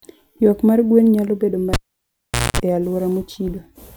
Ywak mar gwen nyalo bedo e alwora mochido.